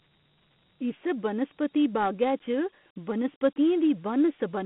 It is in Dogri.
इस बनस्पति बागै च बनस्पतियें दी बन्न